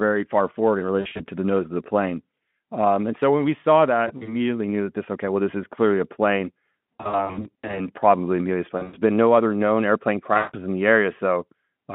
very far forward in relationship to the nose of the plane. Um, and so when we saw that, we immediately knew that this okay, well, this is clearly a plane. Um, and probably Amelia's plane. There's been no other known airplane crashes in the area, so